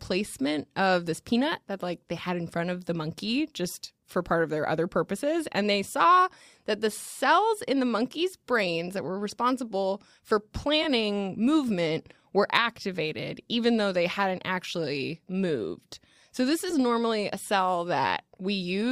placement of this peanut that like they had in front of the monkey just for part of their other purposes. And they saw that the cells in the monkey's brains that were responsible for planning movement were activated, even though they hadn't actually moved. So, this is normally a cell that we use